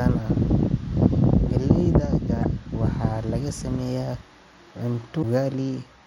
ah galleyda waxa laga sameya cuntoyin (ugali) (